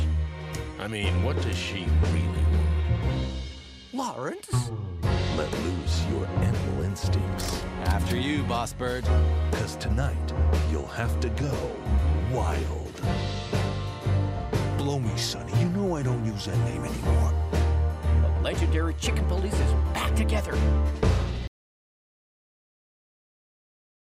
I mean, what does she really want? Lawrence? Let loose your animal instincts. After you, Boss Bird. Because tonight, you'll have to go wild. Blow me, Sonny. You know I don't use that name anymore. The legendary Chicken Police is back together.